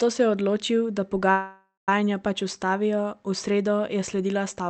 se je odločil, da pogajanja pač ustavijo, v sredo je sledila